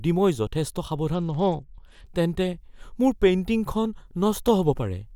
মই যথেষ্ট সাৱধান নহওঁ তেন্তে মোৰ পেইণ্টিংখন নষ্ট হ'ব পাৰে।